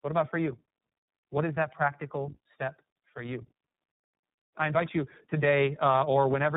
What about for you? What is that practical step for you? I invite you today uh, or whenever